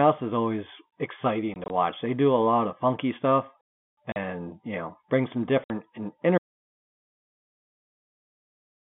Mouse is always exciting to watch. They do a lot of funky stuff and, you know, bring some different and interesting